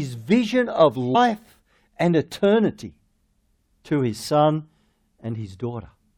his vision of life and eternity to his son and his daughter.